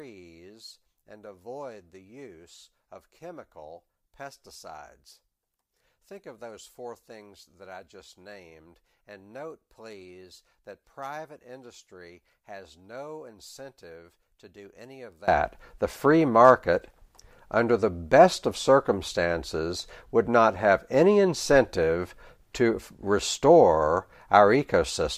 trees, and avoid the use of chemical pesticides. Think of those four things that I just named, and note, please, that private industry has no incentive to do any of that. The free market, under the best of circumstances, would not have any incentive to restore our ecosystems.